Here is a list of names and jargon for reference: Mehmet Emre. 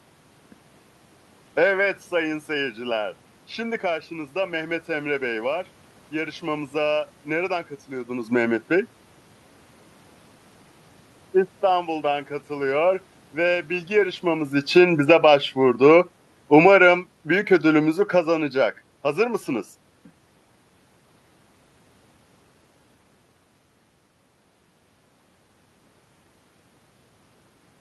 Evet sayın seyirciler. Şimdi karşınızda Mehmet Emre Bey var. Yarışmamıza nereden katılıyordunuz Mehmet Bey? İstanbul'dan katılıyor ve bilgi yarışmamız için bize başvurdu. Umarım büyük ödülümüzü kazanacak. Hazır mısınız?